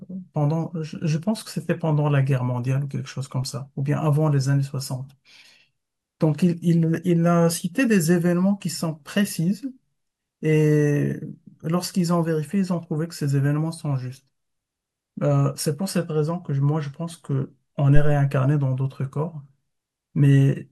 pendant, je, je pense que c'était pendant la guerre mondiale ou quelque chose comme ça, ou bien avant les années 60. Donc il, il, il a cité des événements qui sont précises et lorsqu'ils ont vérifié, ils ont trouvé que ces événements sont justes. Euh, c'est pour cette raison que je- moi je pense que on est réincarné dans d'autres corps, mais